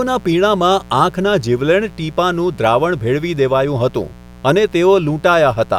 પીણાંમાં આંખના જીવલેણ ટીપાંનું દ્રાવણ ભેળવી દેવાયું હતું અને તેઓ લૂંટાયા હતાં.